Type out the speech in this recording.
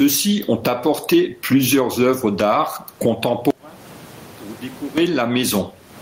Ceux-ci ont apporté plusieurs œuvres d'art contemporain la maison.